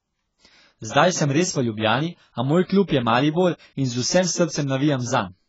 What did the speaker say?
Zdaj sem res v Ljubljani, a moj klub je Maribor in z vsem srcem navijam zanj.